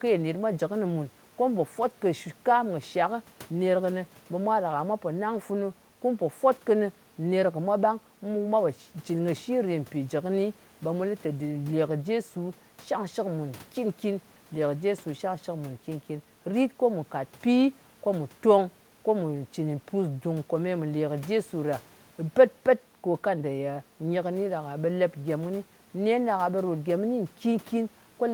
kenet mwa jɨ kɨnɨ mùn, ko mu pò fwot kɨ kam kɨ shak ner kɨnɨ. Ɓe mwa ɗak-a ɓe mwa po nang funu, ko mu pò fwot kɨnɨ ner kɨnɨ. Ɓe mwa ɗak-a ɓe mwa pò nang funu, kum po fwot kɨnɨ ner kɨ mwa ɓang. Mu mwa pò cɨn kɨ shiri mpì jɨ kɨni, ɓe mù lɨ tè lè kɨ jesu shangshɨk mùn nkìn-kin. Lè kɨ jesu shang shɨk mùn nkìn-kin. Rit ko mù kat pi ko mù tong ko mù cɨn pusdung kò ye mɨ lè kɨ jesu ɗa pet-pet. Ko kanda ye nyi kɨni ɗak-a ɓe lep gyem kɨni. Nen ɗak-a ɓe ròt gyèm kɨni nkìn-kin. Ko